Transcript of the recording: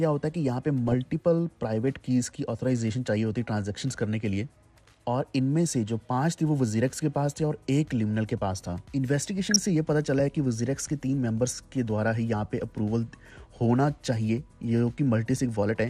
क्या होता है कि यहाँ पे मल्टीपल प्राइवेट कीज़ की ऑथराइजेशन चाहिए होती है ट्रांजेक्शन करने के लिए और इनमें से जो पांच थे वो वजीरक्स के पास थे और एक लिमिनल के पास था इन्वेस्टिगेशन से ये पता चला है कि वजीरक्स के तीन मेंबर्स के द्वारा ही यहाँ पे अप्रूवल होना चाहिए ये जो कि मल्टी सिक वॉलेट है